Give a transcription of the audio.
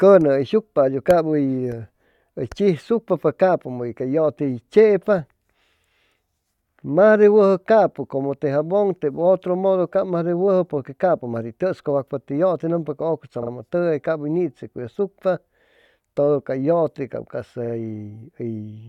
yute uy chepa mas de wuju capu cumu te jabun utru mudu cab mas dee wuju pur que cab mas de tus cuwacpa te yute numpa ca ucutsamu tugay cab uy nitseakuy asucpa tudu ca yute casa uy